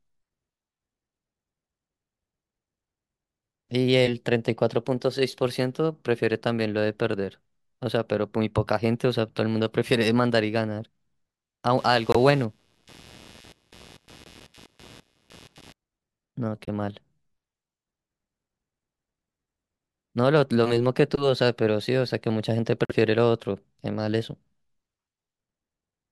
Y el treinta y cuatro punto seis por ciento prefiere también lo de perder. O sea, pero muy poca gente, o sea, todo el mundo prefiere mandar y ganar. Au- algo bueno. No, qué mal. No, lo, lo mismo que tú, o sea, pero sí, o sea, que mucha gente prefiere lo otro. Qué mal eso.